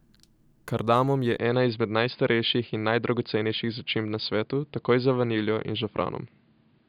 Kardamom je ena izmed najstarejših in najdragocenejših začimb na svetu, takoj za vaniljo in žafranom.